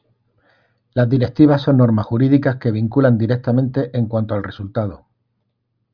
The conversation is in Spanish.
Las directivas son normas jurídicas que vinculan directamente en cuanto al resultado.